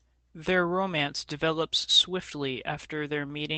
Their romance develops swiftly after their meeting